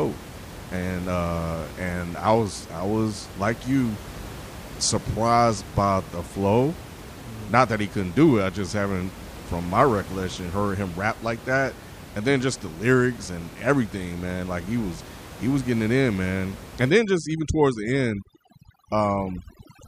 dope. And uh and I was I was like you surprised by the flow. Mm. Not that he couldn't do it, I just haven't from my recollection heard him rap like that. And then just the lyrics and everything, man. Like he was he was getting it in, man. And then just even towards the end, um,